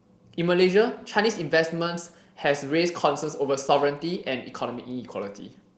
in Malaysia Chinese investments has raised concerns over sovereignty and economic inequality